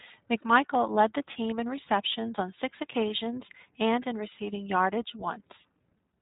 McMichael led the team in receptions on six occasions and in receiving yardage once.